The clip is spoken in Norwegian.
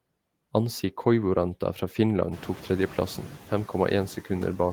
Anssi Koivuranta fra Finland tok tredjeplassen , 5,1 sekunder bak